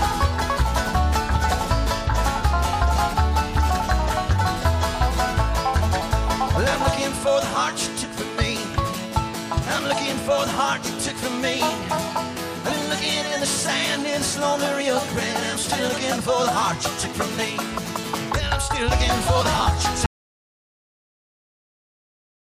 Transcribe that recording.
for the heart you took from me. I'm looking for the heart you took from me. I've been looking in the sand in this lonely Rio Grande. I'm still looking for the heart you took from me. and I'm still looking for the heart